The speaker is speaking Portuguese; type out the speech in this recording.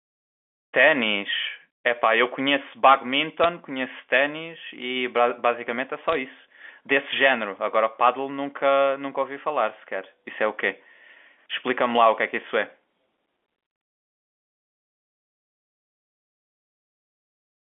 Ténis. Epá, eu conheço badminton, conheço ténis e bra- basicamente é só isso. Desse género. Agora, paddle nunca, nunca ouvi falar sequer. Isso é o quê? Explica-me lá o que é que isso é.